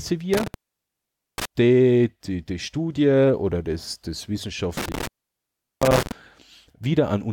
Elsevier die, die, die Studie oder das, das wissenschaftliche wieder an